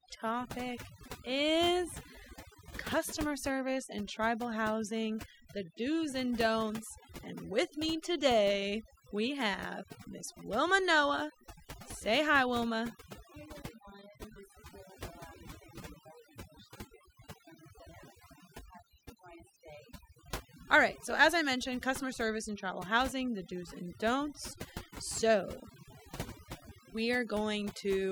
topic is customer service and tribal housing, the do's and don'ts. And with me today, we have Miss Wilma Noah. Say hi, Wilma. Hi, everyone. Wilma, Will I'm the Training and Development Specialist here at the Native Learning Center. Happy you could join us today. All right, so as I mentioned, customer service and tribal housing, the do's and don'ts. So we are going to